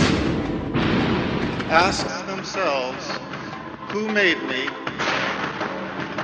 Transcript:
asks themselves, Who made me?